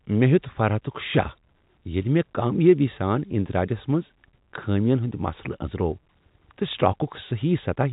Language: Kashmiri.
مےٚ ہیوٚت فرحتُک شَہہ ییٚلہِ مےٚ كامیٲبی سان اندراجس منز خٲمِین ہندِ مثلہٕ انزروو تہٕ سٹاکُک صحیح سطح